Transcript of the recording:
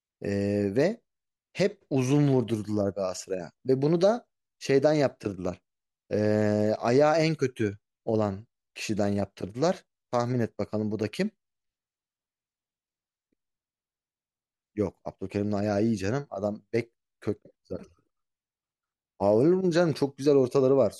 Eee, ve hep uzun vurdurdular Galatasaray'a. Ve bunu da şeyden yaptırdılar. Eee ayağı en kötü olan kişiden yaptırdılar. Tahmin et bakalım bu da kim? Yok Abdülkerim'in ayağı iyi canım. Adam bek köklü zaten. Aa, olur mu canım? Çok güzel ortaları var.